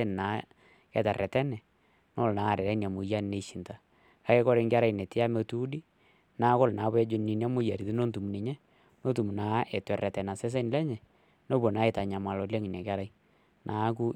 naa ketererene neelo naa arere emoyian neishinda kake ore nkerai neitu ita metuudi naa kore naa peejo nena moyiaritin atum ninye netum naa eitu ererna sesen lenye nepuo naa aitanyamal oleng ina kerai neeku